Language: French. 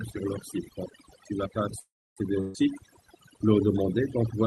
sur leur site. Donc, tu n'as qu'à accéder au site, le demander. Donc, voilà